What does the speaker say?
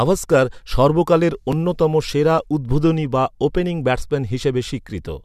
গাভাস্কার সর্বকালের অন্যতম সেরা উদ্বোধনী বা ওপেনিং ব্যাটসম্যান হিসেবে স্বীকৃত।